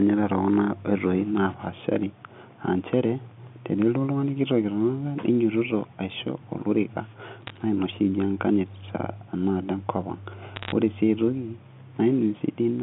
ayanyita tookuna oitoi naapashari aa nchere tenelotu oltung'ani kitok itonita ninyototo aisho olorika naa ina oshi eji enkanyit tenaalo enkop ang ore sii ae toki naa indim sii dii